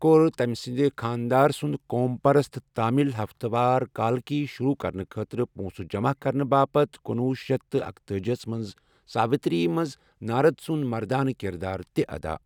كوٚر، تمہِ سندِس خانٛدار سُنٛد قوم پرست تامل ہفتہٕ وار کالکی شروع كرنہٕ خٲطرٕ پونٛسہٕ جمع كرنہٕ باپتھ کُنوُہ شیٚتھ تہٕ اکتٲجی ہس منٛز ساوتری منٛز نارد سُنٛد مردانہٕ کِردار تہِ ادا ۔